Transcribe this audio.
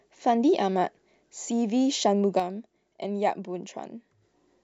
Fandi Ahmad Se Ve Shanmugam and Yap Boon Chuan